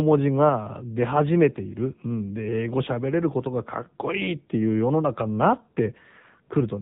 文字が出始めている。うん。で、英語喋れることがかっこいいっていう世の中になってくると